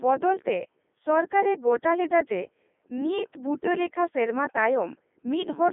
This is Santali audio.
ᱵᱚᱫᱚᱞ ᱛᱮ, ᱥᱚᱨᱠᱟᱨᱮ ᱜᱚᱴᱟ ᱞᱮᱫᱟ ᱡᱮ ᱱᱤᱴᱵᱩᱴᱟᱹ ᱞᱮᱠᱷᱟ ᱥᱮᱨᱢᱟ ᱛᱟᱭᱚᱢ, ᱢᱤᱫᱦᱚᱲ